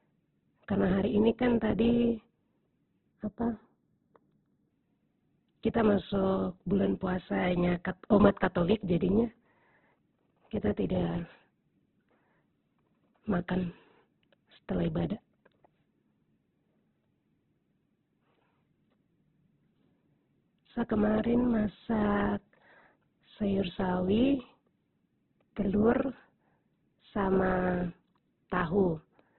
karna hari ini kan tadi kita masuk bulan puasanya kat-umat katolik jadinya kita tidak, makan setelah ibadah. Sa kemarin masak sayur sawi, telur sama tahu.